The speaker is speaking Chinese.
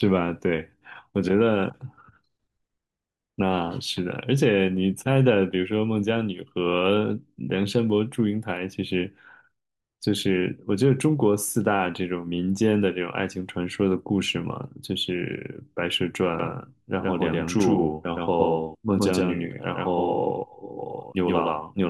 吧？对，我觉得。那是的，而且你猜的，比如说孟姜女和梁山伯祝英台，其实就是我觉得中国四大这种民间的这种爱情传说的故事嘛，就是《白蛇传》，然后《梁祝》，然后孟姜女，然后牛郎、牛